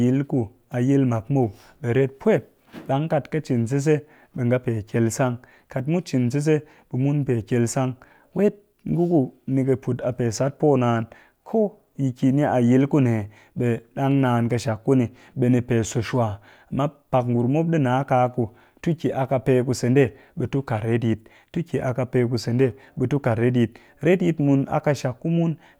yil ku a yil mak muw ret pwet ɗang kat ka cin sise, ɓe nga pe kyel sang kat mu cin siseɓe mun pe kyel sang, wet ngu ku ni ka put a pe sat poo naan ko yi ki ni a yil ku ne ɓe dang naan ƙɨshak ku ni ɓe ni pe so shwa ma pak nurum mop ɗi nna. kaku tu ki a ƙɨ pe ku se ndee ɓe tu kaat retyit tu ki a ƙɨ pe ku se ndee ɓe tu kat retyit, retyit mun a ƙɨshak ku mun